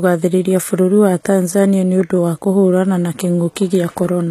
kũgathĩrĩria bũrũri wa Tanzania nĩũndũ wa kũhũrana na kĩng'uki gĩa korona